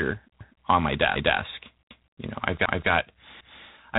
on my desk. You know, I've got, I